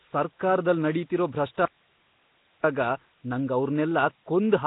ಸರ್ಕಾರ್ದಲ್ಲ್ ನಡೀತಿರೋ ಭ್ರಷ್ಟಾಚಾರದ್ ಓದ್ದಾಗ ನಂಗವ್ರ್ನೆಲ್ಲ ಕೊಂದ್